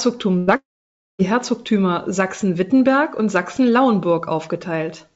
Herzogtum Sachsen, Herzogtümer Sachsen-Wittenberg und Sachsen-Lauenburg aufgeteilt.